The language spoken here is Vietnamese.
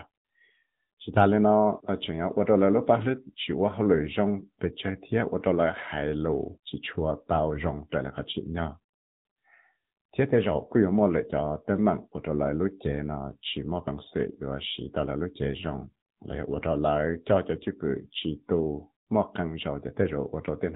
chỉ ta lên nó ở trường yêu trâu là lúc ba lúc chỉ yêu hậu lời rong để chơi thế yêu trâu là hài lù chỉ chua tàu rong trời lại khó chịu nhau thế thế rồi cứ yêu mua lại cho tên mạng yêu trâu là lúc chơi nó chỉ mua bằng sự yêu sĩ tàu là lúc chơi rong lại yêu trâu là cho cho chữ cử chỉ tu mua càng rồi cho thế rồi yêu trâu tên